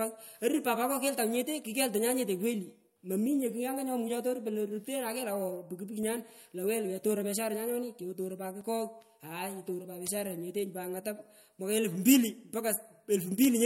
pagh orupan pat ngo keitanyu nyete kukeltonya nyete kweli mominye kuy anga nyomucho torupan lo ruptepona kegh owowo puki pukinyan lawei otoron besharenyan nyoni otorun pat kukogh aai otoron pat peshararote ngata po elpu mpili mpaka elpu mpili